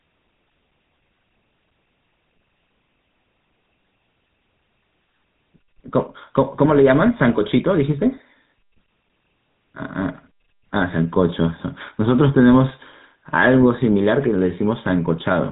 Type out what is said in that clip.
¿Cómo, cómo- cómo le llaman? ¿Sancochito, dijiste? Ah, ah, ah, sancocho. sa- Nosotros tenemos algo similar que le decimos sancochado,